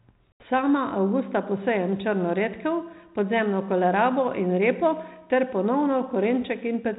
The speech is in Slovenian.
Sama avgusta posejem črno redkev, podzemno kolerabo in repo ter ponovno korenček in